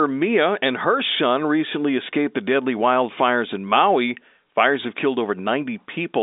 Mia and her son recently escaped the deadly wildfires in Maui. Fires have killed over 90 people,